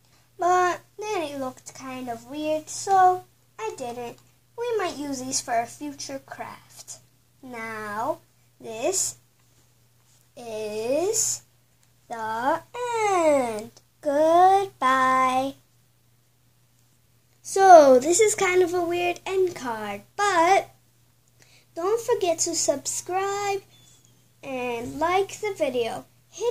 But then it looked kind of weird, so I didn't. We might use these for a future craft. Now, this is the end. Goodbye. So, this is kind of a weird end card, but don't forget to subscribe and like the video. Hit